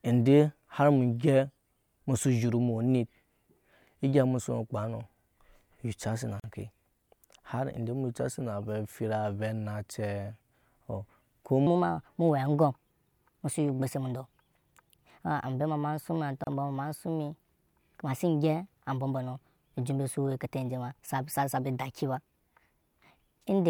Idɛ har mu gyap muso zhoro har muwu onet egya mu suno kpa no yucasi na ke har idɛ mu yucasi na ave fira ave nacɛ to ko emu ma muwe angɔm muso yu ogbose mu do oambe ma-ma suŋ mi atobo ma suŋ mi mase gyap abobono ojebe so we kete aje sa sabe daki ba idɛ